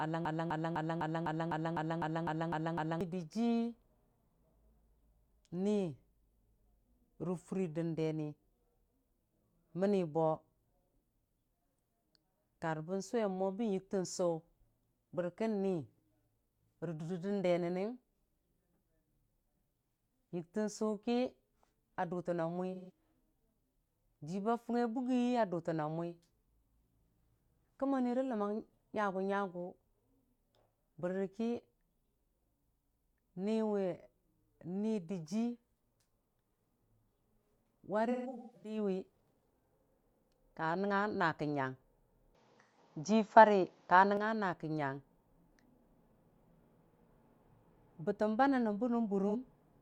niidɨjɨ nii furi dəndeni mənni bo kar bon suwe mo bon yingtən sʊ bərkənni rə dundə dəndeniying yingtən sʊki a dʊtənan mwi, jiba fungngi bukgi a dʊtən mwi kə mən nuiro ləmmang nyagu nyagʊ bərki niwe n'nidɨjɨɨ warə gu go dəwi ka nəngnga nakə nyang jirarə ka nongnfa nakə nyang bətəm ba nong nəm bənəm bʊwe rəni